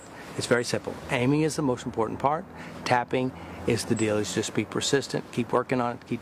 It's very simple. Aiming is the most important part. Tapping is the deal. Is just be persistent, keep working on it, keep